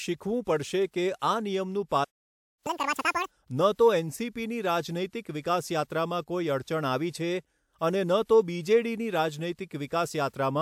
શીખવું પડશે કે આ નિયમનું પાલન કરવા છતાં પણ ન તો એનસીપીની રાજનૈતિક વિકાસ યાત્રામાં કોઈ અડચણ આવી છે અને ન તો બીજેડીની રાજનૈતિક વિકાસ યાત્રામાં